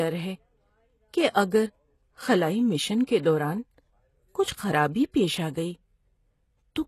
ڈر ہے کہ اگر خلائی مشن کے دوران کچھ خرابی پیش آ گئی تو